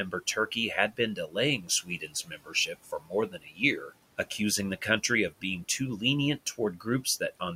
member Turkey had been delaying Sweden's membership for more than a year, accusing the country of being too lenient toward groups that